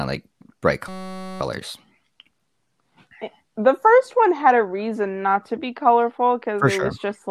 I like bright colors the first one had a reason not to be colorful because it sure. was just